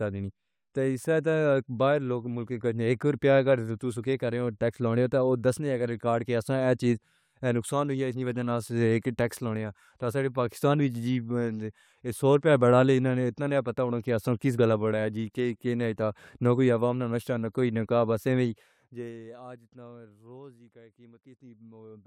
تادینی تے ساتھ باہر لوگ ملک کا ایک روپیہ اگر تو سُکھے کریں ٹیکس لانیا ہوتا ہے دس نہیں ہے اگر ریکارڈ کی اسے ایک چیز نقصان ہو گیا ہے نہ ایک ٹیکس لانیا ہے۔ پاکستان بھی سو روپے بڑھا لے۔ انہوں نے اتنا ہی اپتا ہونا کہ آسان کس گلا بڑھایا ہے کے نہیں تاں نا کوئی عوام نہ نشریات نا کوئی نقاب آ سے ہی آج اتنا روز جی کی قیمت